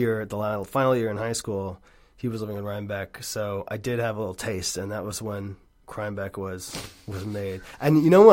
year, the final year in high school. He was living in Rhinebeck, so I did have a little taste, and that was when Crimebeck was was made. And you know what?